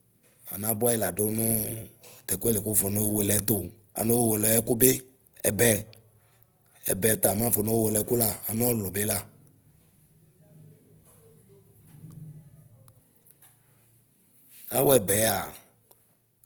anabuayiladu nuu tɛkuɛli Ku wufonoo welɛtʋ, anoo welɛ kubi: ɛbɛ, ɛbɛta nafonɔo welɛku la, anɔɔ bila awuɛbɛa,